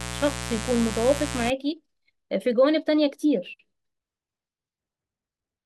شخص يكون متوافق معاكي في جوانب تانية كتير